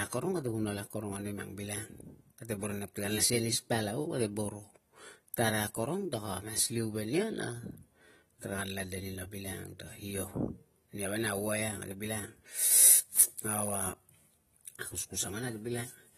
akorong kate kun ol akorong a nemang bilangang, kate boro i nap ti kanla senis palau, kate boro. Tara akorong taka mas liu ve nia na tara kanla de nina bilangang ta io, ninia vanang a waia ang kate bilangang. Aua akuskus ang vanang kate bilangang.